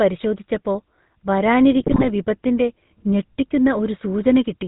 പരിശോധിച്ചപ്പോ , വരാനിരിക്കുന്ന വിപത്തിന്‍റെ ഞെട്ടിക്കുന്ന ഒരു സൂചന കിട്ടി.